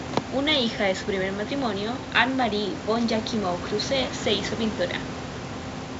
Una hija de su primer matrimonio, Annemarie von Jakimow-Kruse, se hizo pintora.